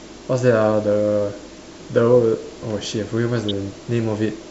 what's that ah the the oh shit I forget what's the name of it